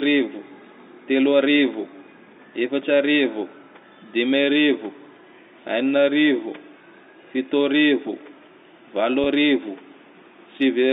roerivo, telo arivo, efatry arivo, dimy arivo, enina arivo, fito arivo, valo arivo, sivy